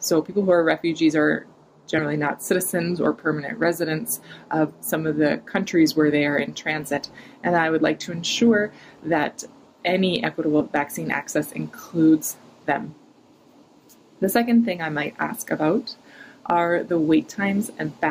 So, people who are refugees are generally not citizens or permanent residents of some of the countries where they are in transit. And I would like to ensure that any equitable vaccine access includes them. The second thing I might ask about are the wait times and